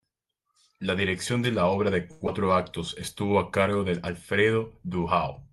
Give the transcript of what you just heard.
La dirección de la obra de cuatro actos estuvo a cargo de Alfredo Duhau.